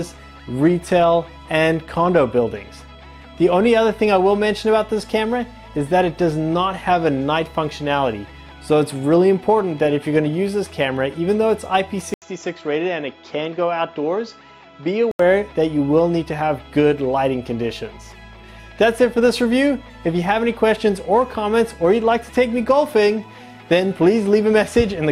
retail, and condo buildings. The only other thing I will mention about this camera is that it does not have a night functionality. So it's really important that if you're gonna use this camera, even though it's IP66 rated and it can go outdoors, be aware that you will need to have good lighting conditions. That's it for this review. If you have any questions or comments or you'd like to take me golfing, then please leave a message in the